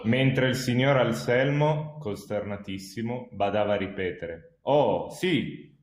Mentre il signor Anselmo, costernatissimo, badava a ripetere: "Oh, sì".